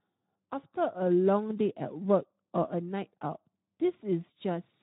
after a long day at work or a night out this is just